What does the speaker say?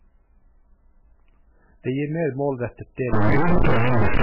Det gir mer målrettet deling ut, og mindre støy